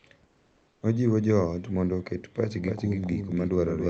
Ojiwo jo ot mondo oket pachgi kuom gik ma dwarore ahinya: